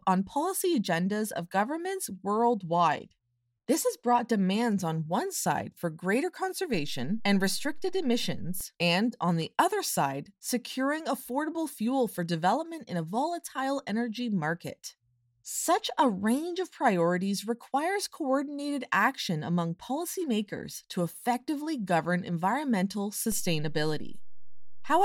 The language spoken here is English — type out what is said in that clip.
on policy agendas of governments worldwide. This has brought demands on one side for greater conservation and restricted emissions, and on the other side, securing affordable fuel for development in a volatile energy market. Such a range of priorities requires coordinated action among policymakers to effectively govern environmental sustainability.